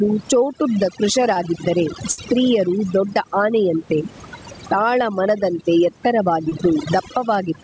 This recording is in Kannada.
ಚೋಟುದ್ದ ಕೃಶರಾಗಿದ್ದರೆ ಸ್ತ್ರೀಯರು ದೊಡ್ಡ ಆನೆಯಂತೆ, ತಾಳ ಮರದಂತೆ ಎತ್ತರವಾಗಿದ್ದು, ದಪ್ಪವಾಗಿದ್ದರು